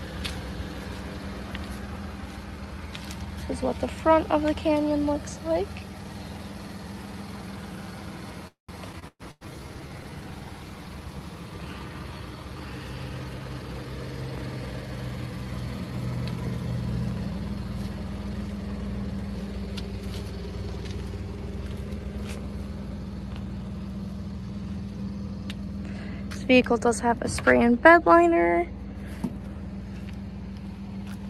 This is what the front of the canyon looks like. vehicle does have a spray and bed liner.